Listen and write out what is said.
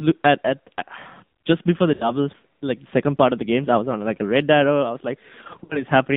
look at at uh, just before the doubles like the second part of the games, I was on like a red arrow. I was like, is happening